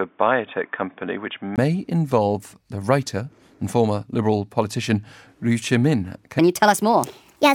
a biotech company which may involve the writer and former Liberal politician Rhyu Si-min. Can you tell us more? Yes,